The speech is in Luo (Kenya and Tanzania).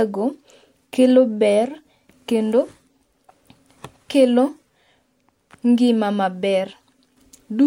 go kelo ber kendo kelo ngima maber.